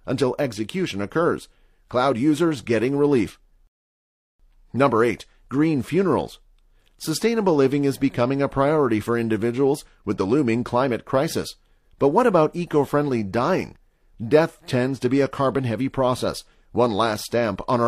until execution occurs. Cloud users getting relief. Number 8. Green funerals. Sustainable living is becoming a priority for individuals with the looming climate crisis. But what about eco friendly dying? Death tends to be a carbon heavy process, one last stamp on our